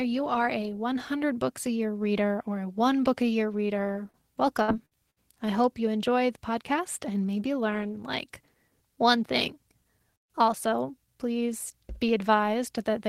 you are a 100 books a year reader or a one book a year reader, welcome. I hope you enjoy the podcast and maybe learn like one thing. Also, please be advised that